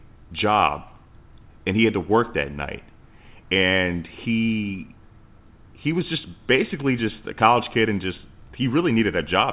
job and he had to work that night and he he was just basically just a college kid and just he really needed that job